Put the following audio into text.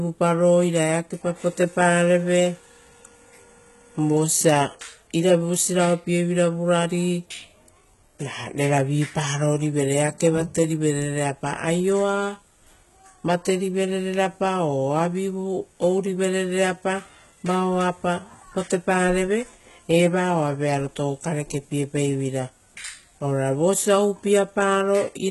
ro ira eakepa potepareve, vosia iravu siraopievira vurari, ra reravi parorivere rerapa o oavivu ouri vere oa vearo tou karekepiepaiveira, ora vosia upiaro